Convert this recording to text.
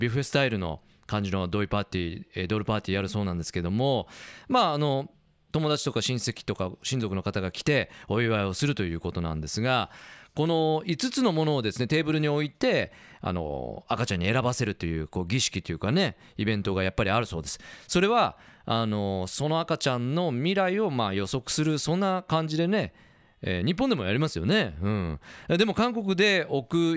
ビュッフェスタイルの感じのドイパーティードルパーティーやるそうなんですけどもまああの友達とか親戚とか親族の方が来てお祝いをするということなんですがこの5つのものをですねテーブルに置いてあの赤ちゃんに選ばせるというこう儀式というかねイベントがやっぱりあるそうですそれはあのその赤ちゃんの未来をま予測するそんな感じでねえ日本でもやりますよね、うん、でも韓国で置く